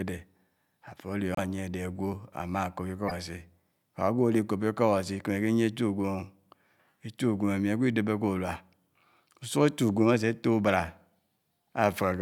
ádè àfò liòngò ányè dè ágwò ámákòb ikó Ábási, ágwò álikòbò ikò Ábási ikémèkè niè èti uwèm o, èti uwèm ámi ágwò idèpè kè uduá, usuk èti uwèm ásè tò ubárá áfèhèkè